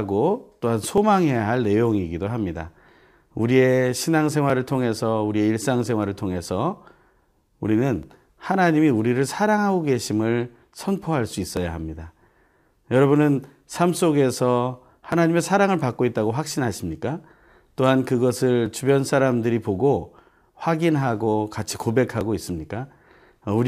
기억하고 또한 소망해야 할 내용이기도 합니다. 우리의 신앙생활을 통해서 우리의 일상생활을 통해서 우리는 하나님이 우리를 사랑하고 계심을 선포할 수 있어야 합니다. 여러분은 삶 속에서 하나님의 사랑을 받고 있다고 확신하십니까? 또한 그것을 주변 사람들이 보고 확인하고 같이 고백하고 있습니까? 어,